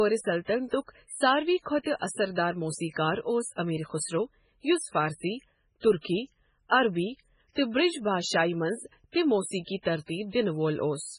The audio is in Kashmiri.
دورِ سلطَنَتُک سارِوٕے کھۄتہٕ اثر دار موسیٖقار اوس أمیٖر خُسرو، یُس فارسی، تُرکی، عربی تہٕ برٛج بھاشایہ منٛز تہِ موسیٖقی ترتیٖب دِنہٕ وول اوس۔